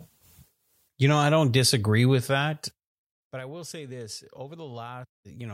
You know, I don't disagree with that, but I will say this over the last, you